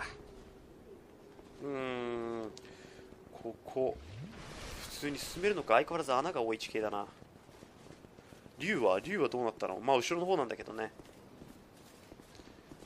うーんここ普通に進めるのか相変わらず穴が多い地形だな竜は竜はどうなったのまあ後ろの方なんだけどね